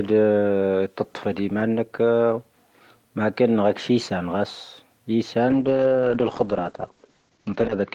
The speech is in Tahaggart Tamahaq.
ⴷⴻ ⵜⴰⵜⴼⴰ ⴷⵉⵎⴰⵏ ⵏⴰⴽⴰ. ⵎⴰⴽⴻⵏ ⵔⴰⴽⵀ ⵙⵀⵉⵙⴰⵏ ⵔⴰⴽⵀⴰⵙ. ⵢⵉⵙⴰⵏ ⴷⴻ ⴷⴻⵍⴽⵀⴰⴷⵔⴰⵜⴰ. ⵏⵜⴻⵏⴻ ⴷⴻ ⴽⴰⵉⴼⵉⵏ